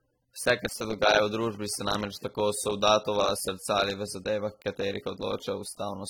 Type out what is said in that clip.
Vse, kar se dogaja v družbi, se namreč, tako Sovdatova, zrcali v zadevah, v katerih odloča ustavno